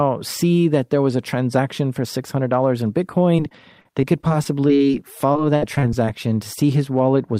see that there was a transaction for $600 in Bitcoin, they could possibly follow that transaction to see his wallet was